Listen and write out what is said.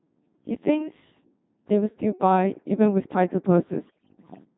he thinks they will still buy even with tighter purses